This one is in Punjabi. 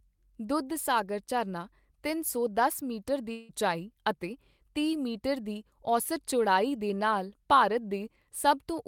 ਦੁੱਧਸਾਗਰ ਝਰਨਾ ਤਿੰਨ ਸੌ ਦਸ ਮੀਟਰ ਦੀ ਉਚਾਈ ਅਤੇ ਤੀਹ ਮੀਟਰ ਦੀ ਔਸਤ ਚੌੜਾਈ ਦੇ ਨਾਲ ਭਾਰਤ ਦੇ ਸਭ ਤੋਂ